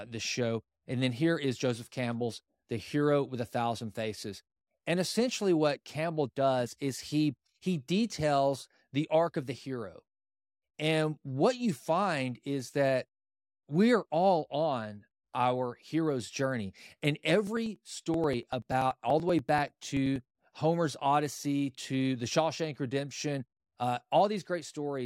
this show and then here is Joseph Campbell's The Hero with a Thousand Faces. And essentially what Campbell does is he he details the arc of the hero. And what you find is that we're all on our hero's journey. And every story about all the way back to Homer's Odyssey to the Shawshank Redemption, uh, all these great stories,